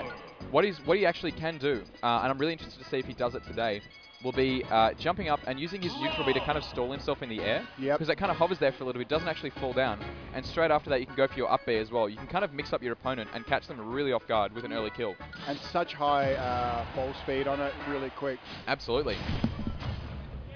what, he's, what he actually can do, uh, and I'm really interested to see if he does it today will be uh, jumping up and using his neutral B to kind of stall himself in the air. Yeah. Because it kind of hovers there for a little bit, doesn't actually fall down. And straight after that, you can go for your up B as well. You can kind of mix up your opponent and catch them really off guard with an early kill. And such high uh, fall speed on it really quick. Absolutely.